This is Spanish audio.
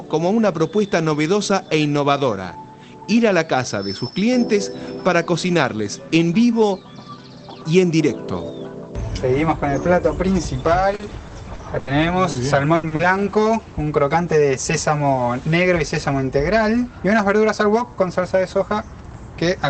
como una propuesta novedosa e innovadora. Ir a la casa de sus clientes para cocinarles en vivo y en directo. Seguimos con el plato principal, tenemos salmón blanco, un crocante de sésamo negro y sésamo integral y unas verduras al wok con salsa de soja que